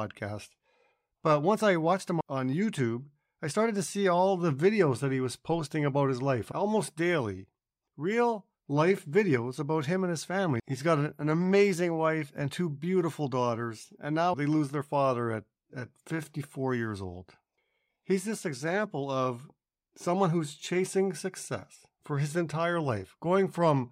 podcast, but once I watched him on YouTube, I started to see all the videos that he was posting about his life almost daily. Real life videos about him and his family. He's got an amazing wife and two beautiful daughters, and now they lose their father at, at 54 years old. He's this example of someone who's chasing success for his entire life, going from